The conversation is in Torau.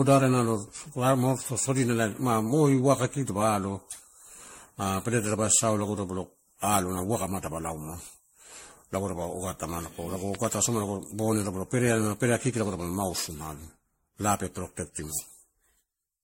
moderareui, raremasodina ma oi uwaka kiki daba alo, ah peleuta sasau polo alo ela ma daba lauma lago daba ogatama ogata asoma lago dapalo perea. Perea kiki ela lago dapa mausman nalo laa pe protect timuo.